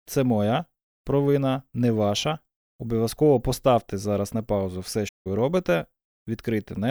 це моя провина, не ваша. Обов'язково поставте зараз на паузу все, ви робите, відкрийте